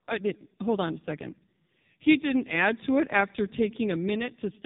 hold on a second. He didn't add to it after taking a minute to